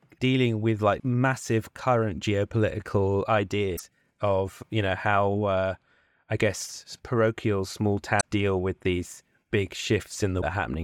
dealing with like massive current geopolitical ideas of, you know, how, uh, I guess, parochial small towners deal with these big shifts in the are happening